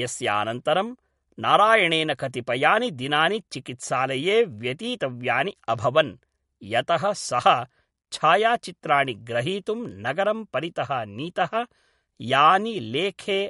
यस्यानन्तरं नारायणेन कतिपयानि दिनानि चिकित्सालये व्यतीतव्यानि अभवन्, यतः सः छायाचित्राणि ग्रहीतुं नगरं परितः नीतः, यानि लेखे